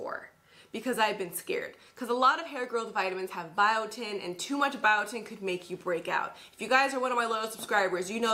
before because I've been scared. Because a lot of hair growth vitamins have biotin, and too much biotin could make you break out. If you guys are one of my loyal subscribers, you know